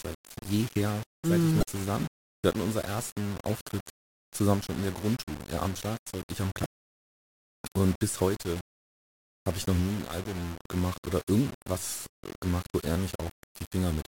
seit jeher, seit mhm. ich zusammen. Wir hatten unseren ersten Auftritt zusammen schon in der Grundschule. Er am Schlagzeug, ich am Und bis heute habe ich noch nie ein Album gemacht oder irgendwas äh, gemacht, wo er nicht auch die Finger mit